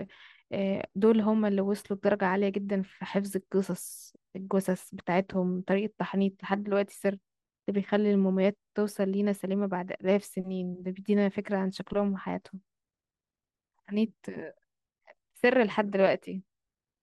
آه، دول هم اللي وصلوا لدرجة عالية جدا في حفظ القصص الجثث بتاعتهم طريقة تحنيط لحد دلوقتي سر ده بيخلي الموميات توصل لينا سليمة بعد آلاف سنين ده بيدينا فكرة عن شكلهم وحياتهم التحنيط سر لحد دلوقتي